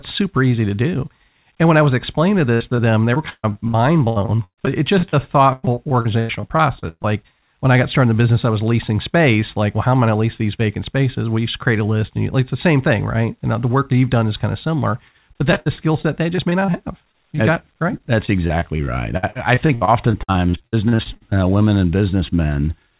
super easy to do. And when I was explaining this to them, they were kind of mind blown. But it's just a thoughtful organizational process. Like when I got started in the business, I was leasing space. Like, well, how am I going to lease these vacant spaces? Well, used to create a list, and you, like, it's the same thing, right? And the work that you've done is kind of similar, but that's a skill set they just may not have. You that, got right. That's exactly right. I, I think oftentimes business uh, women and businessmen